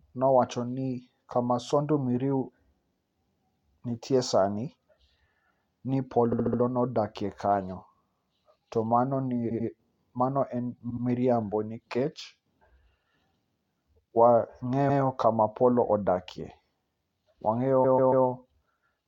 nowacho ni kama Sondu Miriu nitie sani, ni polo nodakie kanyo. To mano en mirimabo nikech wang'eyo kama polo odakie. Wang'eyo